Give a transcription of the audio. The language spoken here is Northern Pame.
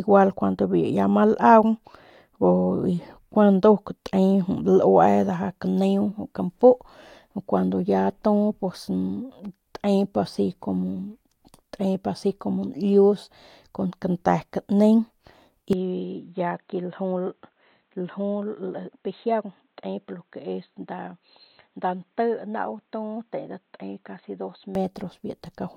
igual kuando ya ma laung gueno nduk lue jut kaneu kampu kuando ya tu pus tep asi kumu asi kumu nlius kun kante kaneng y ya ke ljul lip jiaung si es nda nti atu tedat te casi dos metros